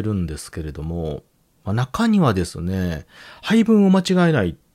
るんですけれども、まあ、中にはですね、配分を間違えない